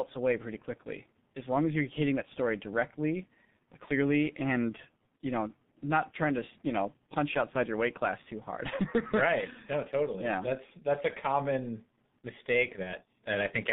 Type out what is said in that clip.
melts away pretty quickly as long as you're hitting that story directly, clearly, and you know not trying to you know punch outside your weight class too hard. right. No, totally. Yeah. That's that's a common mistake that that I think